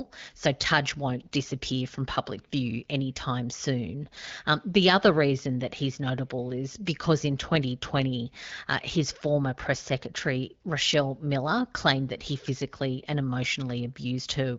so Tudge won't disappear from public view anytime soon. Um, the other reason that he's notable is because in 2020, uh, his former press secretary, Rochelle Miller, claimed that he physically physically and emotionally abused her